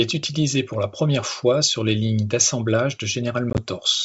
est utilisé pour la première fois sur les lignes d'assemblage de General Motors.